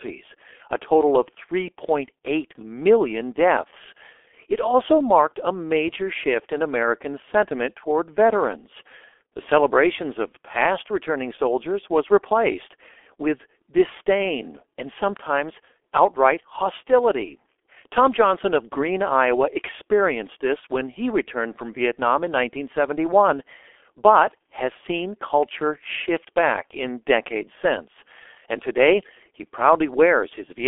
a total of 3.8 million deaths. It also marked a major shift in American sentiment toward veterans. The celebrations of past returning soldiers was replaced with disdain and sometimes outright hostility. Tom Johnson of Greene, Iowa experienced this when he returned from Vietnam in 1971, but has seen culture shift back in decades since. And today, he proudly wears his